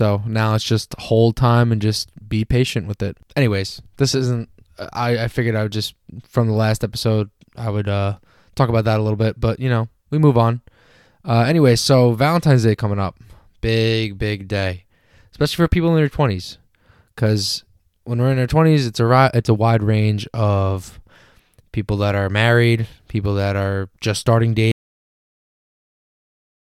So now it's just hold time and just be patient with it. Anyways, this isn't. I I figured I would just from the last episode I would uh talk about that a little bit, but you know we move on. Uh, anyway, so Valentine's Day coming up, big big day, especially for people in their twenties, because when we're in our 20s, it's a it's a wide range of people that are married, people that are just starting dating,